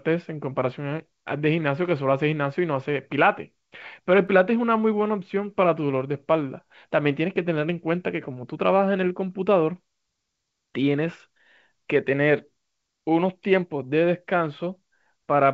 fuertes en comparación a- de gimnasio, que solo hace gimnasio y no hace pilates. Pero el pilates es una muy buena opción para tu dolor de espalda. También tienes que tener en cuenta que como tú trabajas en el computador, tienes que tener unos tiempos de descanso para